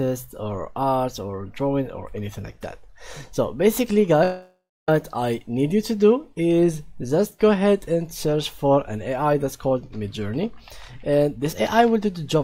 or art or drawing or anything like that. So basically guys, what I need you to do is just go ahead and search for an AI that's called Midjourney and this AI will do the job